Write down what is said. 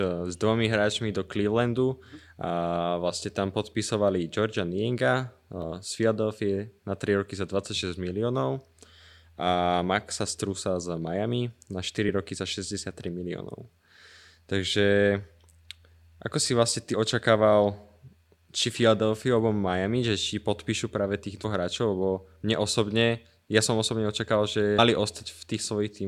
eh, s dvomi hráčmi do Clevelandu a vlastne tam podpisovali Georgia Nienga eh, z Philadelphia na 3 roky za 26 miliónov a Maxa Strusa z Miami na 4 roky za 63 miliónov. Takže ako si vlastne ty očakával či Philadelphia alebo Miami, že či podpíšu práve tých dvoch hráčov, lebo mne osobne ja som osobne očakával, že mali ostať v tých svojich